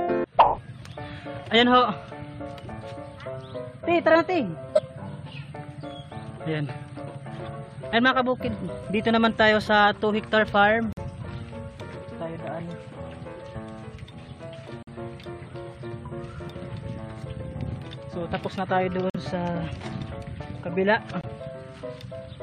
Ayan ho. Ti, tara na ti. Ayan. Ayan mga kabukid, dito naman tayo sa 2 hectare farm. Tayo daan. So tapos na tayo doon sa kabila.